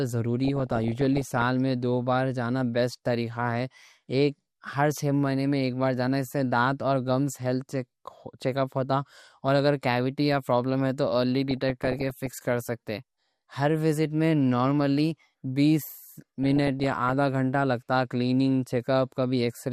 ضروری ہوتا۔ یُوزُلی سال میں دو بار جانا بیسٹ طریقہ ہے۔ ہر چھ مہینے میں ایک بار جانا، اِس سے دانت اور گمز ہیلتھ چیک اپ ہوتا۔ اور اگر کیویٹی یا پرابلم ہے تو ارلی ڈیٹیکٹ کر کے فکس کر سکتے ہیں۔ ہر وزٹ میں نارملی بیس منٹ یا آدھا گھنٹہ لگتا ہے۔ کلیننگ، چیک اپ، کبھی ایکس